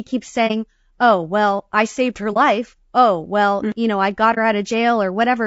keeps saying, oh, well, I saved her life. Oh, well, mm. you know, I got her out of jail or whatever